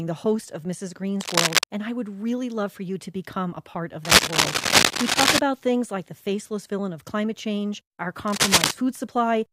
the host of Mrs. Green's World, and I would really love for you to become a part of that world. We talk about things like the faceless villain of climate change, our compromised food supply,